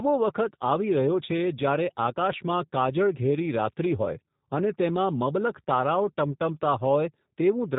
એવો વખત આવી રહ્યો છે, જ્યારે આકાશમાં કાજળઘેરી રાત્રિ હોય, અને તેમાં મબલખ તારાઓ ટમટમતા હોય, તેવું